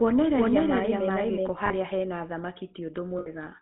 Kwonereria maĩ mena gĩko harĩa he na thamaki ti ũndũ mwega.